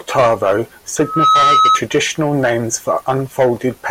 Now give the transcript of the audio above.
octavo signify the traditional names for unfolded paper